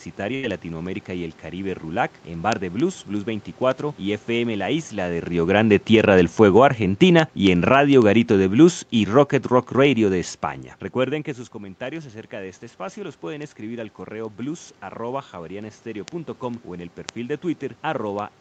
Universitaria de Latinoamérica y el Caribe RULAC, en Bar de Blues, Blues 24 y FM La Isla de Río Grande, Tierra del Fuego, Argentina, y en Radio Garito de Blues y Rocket Rock Radio de España. Recuerden que sus comentarios acerca de este espacio los pueden escribir al correo blues.javarianestereo.com o en el perfil de Twitter arroba